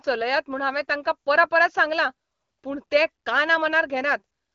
चलयात म्हूण हांवें तांकां परपरत सांगलां, पूण ते कानामनार घेनात,